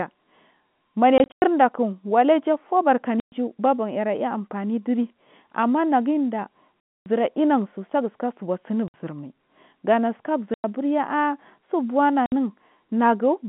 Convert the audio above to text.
maniya chirda ka wallahi yafubarkanu iju bal an yan a yiamfami diri amma naygun daa zir a inatsu saga sika siga bsumi zirmai gana tsaka zir abirya a a subanan nagu